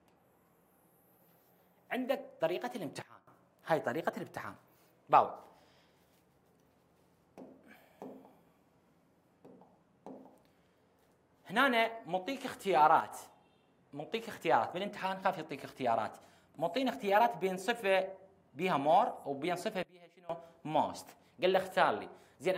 عندك طريقة الامتحان هاي طريقة الامتحان باو هنا معطيك اختيارات معطيك اختيارات بالامتحان خاف يعطيك اختيارات مطين اختيارات بين صفة بيها مور وبين صفة بيها شنو موست قال له اختار لي زين